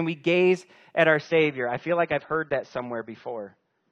we gaze at our Savior. I feel like I've heard that somewhere before.